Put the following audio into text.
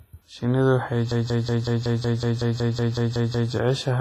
Shinnidu waxay jeceshahay